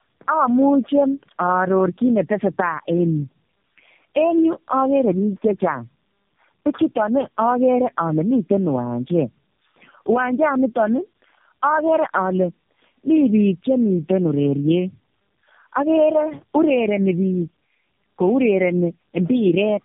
Amuchei aaoror kiit ne tesetai en Yuu en agere biik chechaang bichutoo ii agere ale miten kiwanjeet uwanjaan nitoon ii agere ale Mii biik chemiten ureriet agere urerenie biik kourerenii mpireet